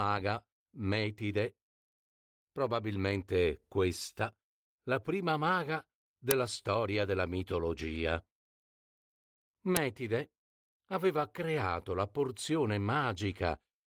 maga Metide, probabilmente questa la prima maga della storia della mitologia. Metide aveva creato la porzione magica